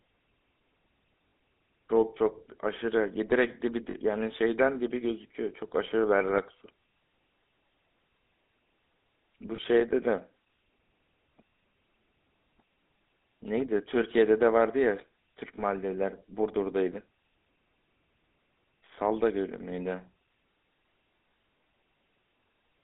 Çok çok aşırı direkt dibi di- yani şeyden dibi gözüküyor. Çok aşırı berrak su. Bu şeyde de neydi? Türkiye'de de vardı ya Türk Maldivler Burdur'daydı. Salda Gölü müydü?